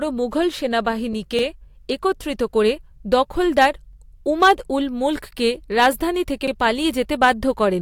মুঘল সেনাবাহিনীকে একত্রিত করে দখলদার ইমাদ উল মুল্ককে রাজধানী থেকে পালিয়ে যেতে বাধ্য করেন।